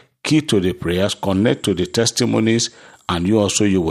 Key to the prayers, connect to the testimonies, and you also you will